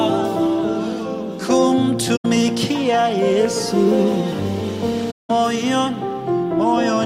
kumtumikia Yesu moyoni moyoni